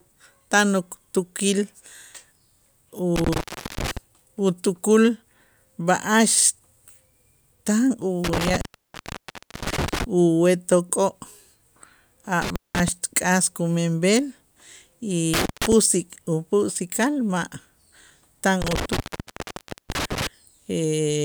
tan uktukil utukul b'a'ax tan uwet'ookoo' a' k'as kumenb'el y upusi upisik'al ma' tan